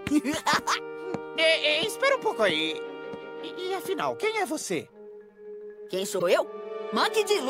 É, é, espera um pouco aí. E, e, afinal, quem é você? Quem sou eu? Monkey de